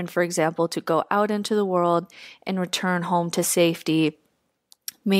for example, to go out into the world and return home to safety maybe